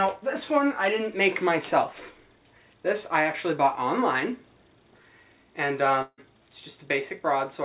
Now, this one I didn't make myself. This I actually bought online, and um, it's just a basic broadsword